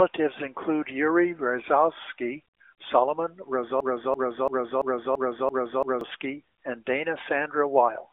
relatives include Yuri Rasovsky, Solomon Rosowsky, Rosowsky and Dana Sandra Wile.